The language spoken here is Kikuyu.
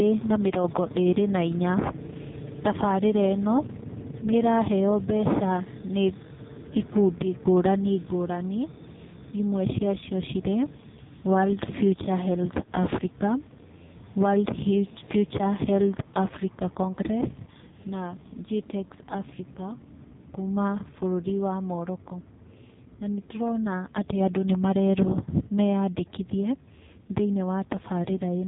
na mĩrongo ĩrĩ na inya. Tabarĩra ĩno, nĩraheo mbeca nĩ ikundi ngũrani ngũrani, imwe ciacio cirĩ world future health Africa, world future health Africa congress, na G-tex Africa kuma bũrũri wa Morocco. Na nĩ tũrona atĩ andũ nĩmarerwo meyandĩkithie thĩiniĩ wa tabarĩra